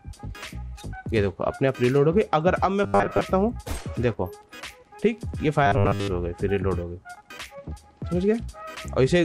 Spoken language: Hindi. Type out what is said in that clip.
ये देखो अपने आप रिलोड हो गई अगर अब मैं फायर करता हूँ देखो ठीक ये फायर होना शुरू हो गए फिर रिलोड हो गई समझ गया और इसे